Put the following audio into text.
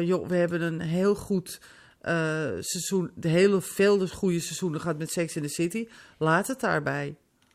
joh, we hebben een heel goed eh, seizoen, de hele veel goede seizoenen gehad met Sex in the City. Laat het daarbij.